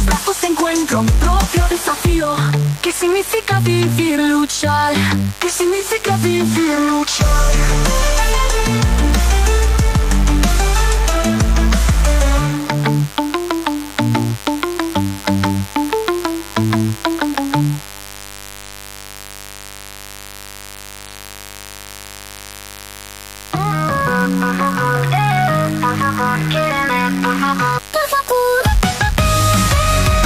brazos encuentro mi propio desafío. ¿Qué significa vivir, luchar? ¿Qué significa vivir, luchar?